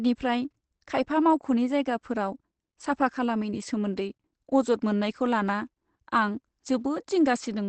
क्लाइन्टनिफ्राय खायफा मावख'नि जायगाफोराव साफा खालामैनि सोमोन्दै अजद मोन्नायखौ लाना आं जोबोद जिंगा सिदोंमोन।